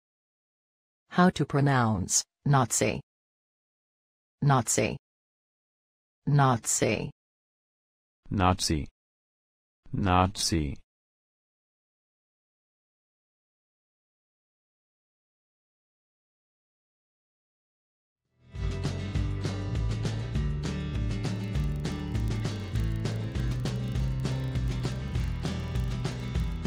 How to pronounce Nazi. Nazi. Nazi. Nazi. Nazi.